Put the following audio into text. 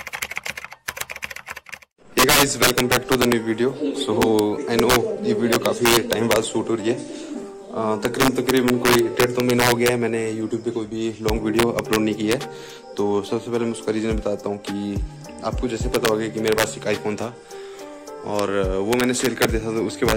hey guys welcome back to the new video so I know ये video काफ़ी time बाद shoot हो रही है तकरीबन तकरीबन कोई डेढ़ दो महीना हो गया है मैंने यूट्यूब पे कोई भी लॉन्ग वीडियो अपलोड नहीं की है तो सबसे पहले मैं उसका रीज़न बताता हूँ कि आपको जैसे पता होगा कि मेरे पास एक आईफोन था और वो मैंने सेल कर दिया था तो उसके बाद